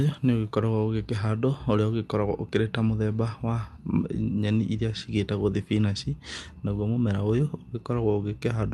ũyũ nĩ ũgĩkoragwo ũgĩkĩhandwo ũrĩa ũgĩkoragwo ũkĩrĩ ta mũthemba wa nyeni iria cigĩtagwo thibinanji. Naguo mũmera ũyũ ũgĩkoragwo ũgĩkĩhandwo